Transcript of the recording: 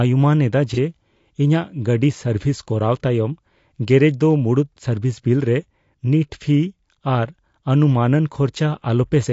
ᱟᱭᱩᱢᱟᱹᱱ ᱮᱫᱟ ᱡᱮ, ᱤᱧᱟᱹᱜ ᱜᱟᱹᱰᱤ ᱥᱟᱨᱵᱷᱤᱥ ᱠᱚᱨᱟᱣ ᱛᱟᱭᱚᱢ ᱜᱮᱨᱮᱡ ᱫᱚ ᱢᱩᱲᱩᱫ ᱥᱟᱨᱵᱷᱤᱥ ᱵᱤᱞ ᱨᱮ ᱱᱤᱴ ᱯᱷᱤᱭ ᱟᱨ ᱚᱱᱩᱢᱟᱹᱱᱟᱱ ᱠᱷᱚᱨᱪᱟ ᱟᱞᱚᱯᱮ